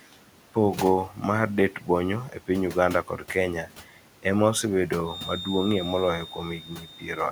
Pogo mar det-bonyo e piny Uganda kod Kenya e ma osebedo maduong'ie moloyo kuom higni piero